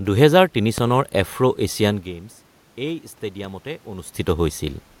২০০৩ চনৰ Afro Asian games এই ষ্টেডিয়ামতে অনুষ্ঠিত হৈছিল।